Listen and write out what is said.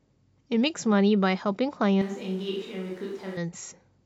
it makes money by helping clients engage and recruit talents